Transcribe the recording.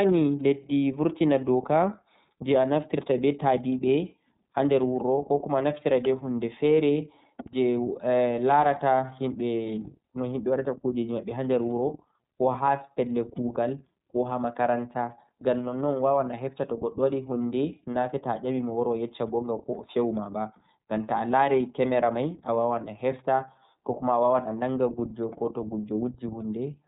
Hanii leddi vurtina doka je anaftirta be tadiɓe ha nder wuro koh a naftira ɓe hunde fere je la'arata no hemɓe watta kujeji maɓɓe ha nder wuro koh ha pelle kugal koh pelle jangirde, ngam nonnon a heftan to goɗɗo waɗe hunde naseto ɗyamimo owara o yecce koh o fewuma ba, ngam ta'a laare camira mai a heftan ko ɗumi. anangan gujjo